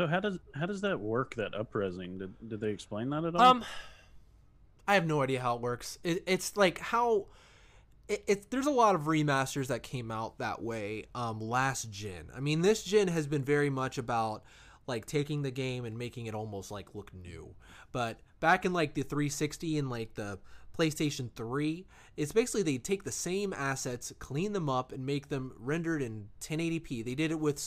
how does how does that work? That upresing? Did did they explain that at all? Um, I have no idea how it works. It, it's like how it, it, there's a lot of remasters that came out that way. Um, last gen. I mean, this gen has been very much about like taking the game and making it almost like look new. But back in like the 360 and like the PlayStation 3. It's basically they take the same assets, clean them up, and make them rendered in 1080p. They did it with